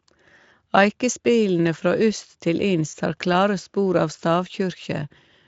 Eikespilene frå ytst til inst har klare spor av stavkyrkje,